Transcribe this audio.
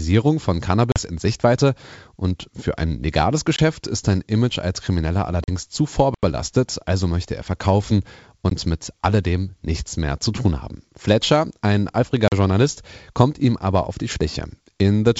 Legalisierung von Cannabis in Sichtweite und für ein legales Geschäft ist sein Image als Krimineller allerdings zu vorbelastet, also möchte er verkaufen und mit alledem nichts mehr zu tun haben. Fletcher, ein eifriger Journalist, kommt ihm aber auf die Schliche. In The